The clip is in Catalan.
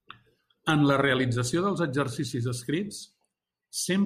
En la realització dels exercicis escrits, sempre